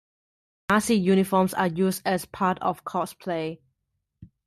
Nazi uniforms are used as part of cosplay.